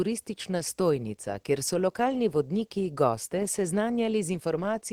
turistična stojnica, kjer so lokalni vodniki goste seznanjali z informacijami